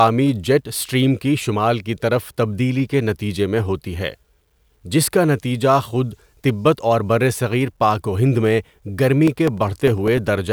مقامی jet stream کی شمال کی طرف تبدیلی کے نتیجے میں ہوتی ہے، جس کا نتیجہ خود تبت اور برصغیر پاک و ہند میں گرمی کے بڑھتے ہوئے درجہ